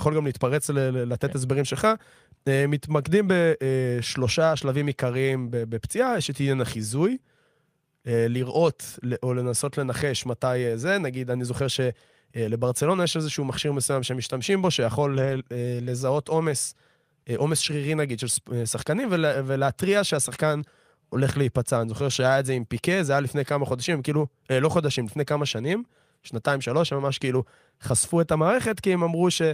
יכול גם להתפרץ לתת כן. הסברים שלך, מתמקדים בשלושה שלבים עיקריים בפציעה, שתהיינה חיזוי, לראות או לנסות לנחש מתי זה, נגיד, אני זוכר ש... אה, לברצלונה יש איזשהו מכשיר מסוים שהם משתמשים בו, שיכול אה, לזהות עומס, אה, עומס שרירי נגיד של שחקנים, ולהתריע שהשחקן הולך להיפצע. אני זוכר שהיה את זה עם פיקה, זה היה לפני כמה חודשים, כאילו, לא חודשים, לפני כמה שנים, שנתיים, שלוש, הם ממש כאילו חשפו את המערכת, כי הם אמרו